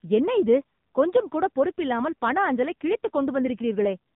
என்ன இது? கொஞ்சம் கூட பொறுப்பில்லாமல் பண அஞ்சலைக் கிழித்து கொண்டு வந்திருக்கிறீர்களே